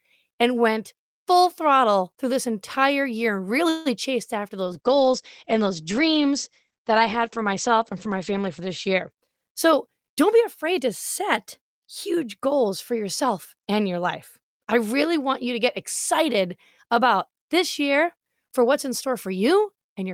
and went full throttle through this entire year and really chased after those goals and those dreams that I had for myself and for my family for this year. So don't be afraid to set huge goals for yourself and your life. I really want you to get excited about this year for what's in store for you and your